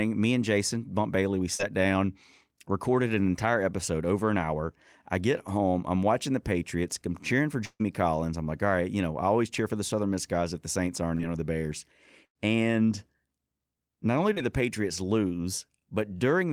me and Jason, Bump Bailey, we sat down. Recorded an entire episode over an hour. I get home. I'm watching the Patriots. I'm cheering for Jamie Collins. I'm like, all right, you know, I always cheer for the Southern Miss guys if the Saints aren't in or the Bears and not only did the Patriots lose, but during